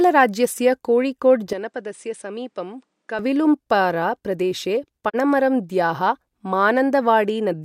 केरळराज्यस्य कोयिकोड् जनपदस्य समीपं कविलुम्पारा प्रदेशे पणमरम् द्याः मानन्दवाडी